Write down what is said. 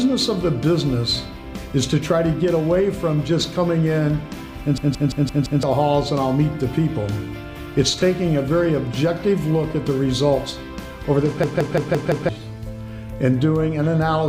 business of the business is to try to get away from just coming in and the halls and I'll meet the people. It's taking a very objective look at the results over the and doing an